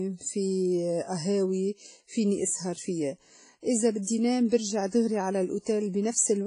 في أهاوي فيني أسهر فيّا. إذا بدّي نام برجع دغري على الأوتيل بي نفس